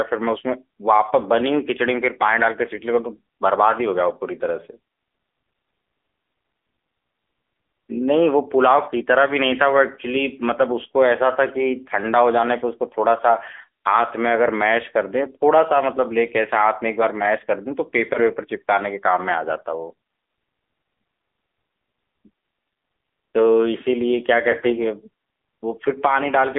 फिर मैं उसमें वापस बनी हुई खिचड़ी में फिर पानी डाल के सीटी लगा तो बर्बाद ही हो गया वो पूरी तरह से नहीं वो पुलाव की तरह भी नहीं था वो एक्चुअली मतलब उसको ऐसा था कि ठंडा हो जाने पर उसको थोड़ा सा हाथ में अगर मैश कर दें थोड़ा सा मतलब लेके ऐसे हाथ में एक बार मैश कर दें तो पेपर वेपर चिपकाने के काम में आ जाता वो तो इसीलिए क्या कहते हैं कि वो फिर पानी डाल के